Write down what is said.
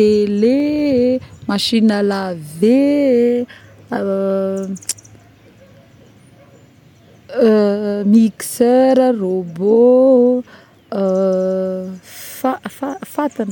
télé ,machine à laver mixeur, robot, fa fa.fatana